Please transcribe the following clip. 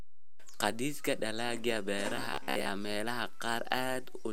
Gaadiidka dalagyada beeraha ayaa meelaha qaar aad u